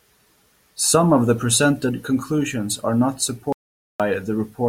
Some of the presented conclusions are not supported by the